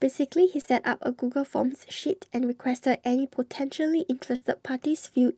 basically he set up A Google forms sheet and requested any potentially interested parties fill